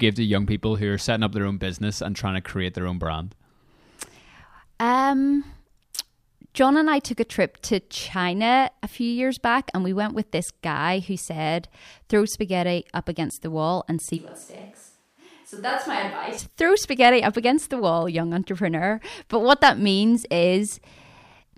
give to young people who are setting up their own business and trying to create their own brand? Um, John and I took a trip to China a few years back, and we went with this guy who said, throw spaghetti up against the wall and see what sticks. So that's my advice. Throw spaghetti up against the wall, young entrepreneur. But what that means is